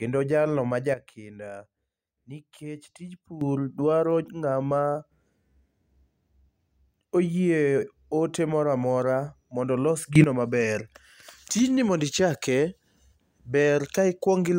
kendo jalno ma jakinda. Nikech tij pur dwaro ng'ama oyie ote moro amora mondo olos gino maber. Tijni mondo ichake ber ka ikwongo